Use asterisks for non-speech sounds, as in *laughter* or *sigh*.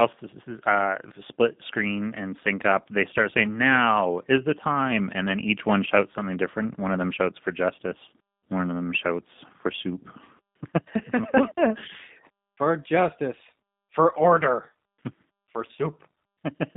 all uh, split screen and sync up, they start saying "Now is the time," and then each one shouts something different. One of them shouts for justice. One of them shouts for soup. *laughs* *laughs* for justice. For order. *laughs* for soup.